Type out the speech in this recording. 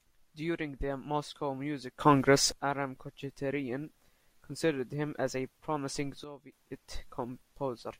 During the Moscow Music Congress Aram Khachaturian considered him as a promising Soviet composer.